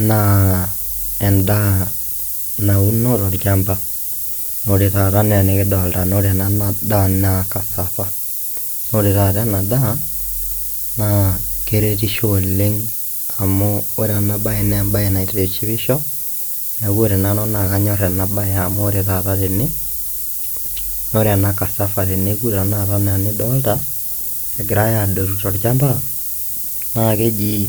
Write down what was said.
naa endaa nauno torchamba nore taata nenikidolta naa ore ena daa naa cassava ore taata ena daa naa keretisho oleng amu ore ena baye naa embaye naitishipisho niaku ore nanu naa kenyorr ena baye amu ore taata tene nore ena cassava teneku tenakata enaa enidolta egirae adotu torchamba naa keji